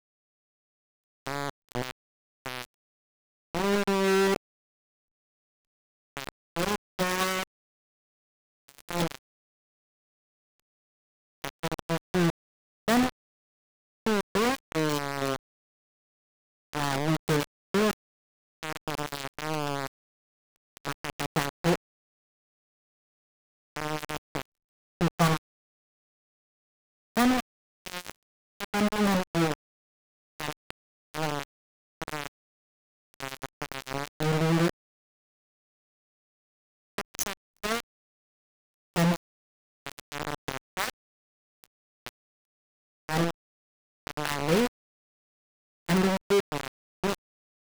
ngo kinas wawi to ni lulu' ore' tondupan kecap, ore' si kami na to kinas akimbuku ton tito wawi te doh harga ne ngo makakataku mongkuras te kupang ton kapandungan ko kantung ngoma ngo towatiton ngilulu' pakusakusa kan su one ore' pesta naa ya' kemante ton ore' su waley pandungku tu wi